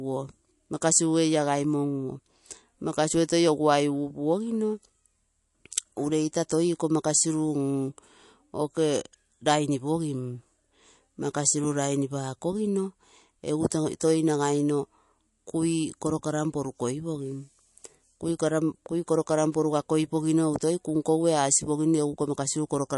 makisinu ee lagaimonguo, makasirue toi oguai upuogino, ureita toi iko makasiru mm lainipogim, makasiru lainipakogino egu toi nagaino kui koro karami poru koipogim, kui koro karami porukoipogino egu toi kunkou ee asipogino, egu iko makasiru koro